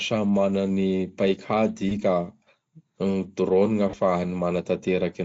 samy mana ny paik'ady i ka gn drôny gn' ahafahany manantanteraky